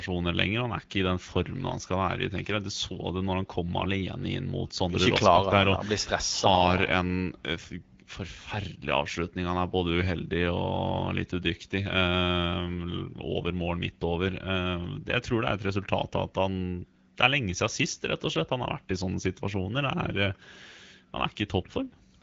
lenger. Han er ikke i den formen han skal være i, tenker jeg. Du så det når han kom alene inn mot Sondre Rossbakk der og har en eh, forferdelig avslutning. Han er både uheldig og litt udyktig. Uh, over mål, midt over. Det eh, jeg tror det er et resultat av at han Det er lenge siden sist, rett og slett. Han har vært i sånne situasjoner. Er, eh, han er ikke i toppform.